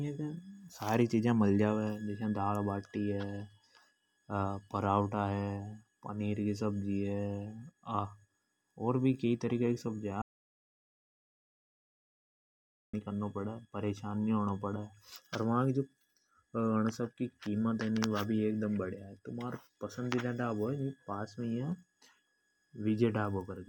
है। वा सारी चिजा मलजा जसा की दाल बाटी पनीर की सब्जी है। सब नी करणों पड़े। वा कीमत भी बडीआ है। तो महारो पसंदीदा ढाबों है विजय ढाबों करके